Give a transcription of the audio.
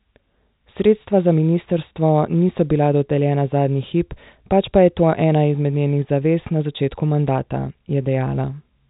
Sredstva za ministrstvo niso bila dodeljena zadnji hip, pač pa je to ena izmed njenih zavez na začetku mandata, je dejala.